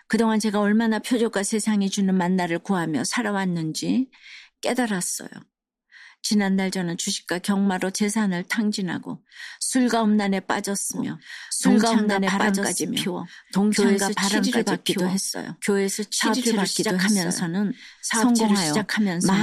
그동안 제가 얼마나 표적과 세상이 주는 만나를 구하며 살아왔는지 깨달았어요. 지난달 저는 주식과 경마로 재산을 탕진하고 술과 음란에 빠졌으며 동창과 바람까지 피워 교회에서 치리를 받기도 했어요. 사업체를 시작하면서는 성공하여